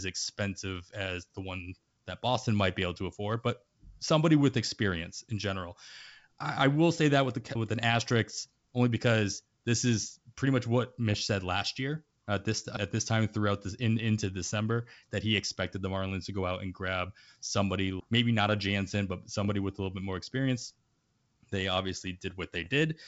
expensive as the one that Boston might be able to afford, but somebody with experience in general. I, I will say that with the, with an asterisk, only because this is pretty much what Mish said last year at uh, this at this time throughout this in into December that he expected the Marlins to go out and grab somebody, maybe not a Jansen, but somebody with a little bit more experience. They obviously did what they did